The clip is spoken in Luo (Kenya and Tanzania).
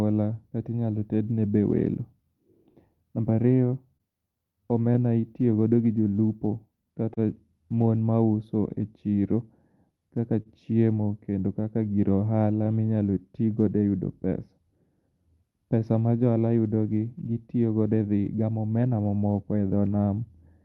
anyuola kata inyalo ted nebe welo. Namba ariyo,. omena itiyo godo gi jolupo kata mon mauso e chiro, kaka chiemo kendo kaka gir ohala minyalo tii godo eyudo pesa. Pesa ma jo ohala yudogi, gitiyogo edhi gamo omena mamoko edho nam,